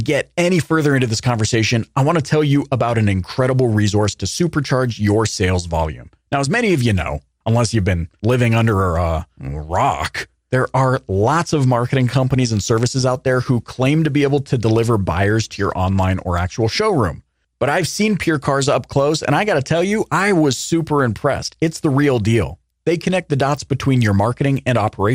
get any further into this conversation, I want to tell you about an incredible resource to supercharge your sales volume. Now, as many of you know, unless you've been living under a uh, rock, there are lots of marketing companies and services out there who claim to be able to deliver buyers to your online or actual showroom. But I've seen Pure Cars up close, and I got to tell you, I was super impressed. It's the real deal. They connect the dots between your marketing and operations.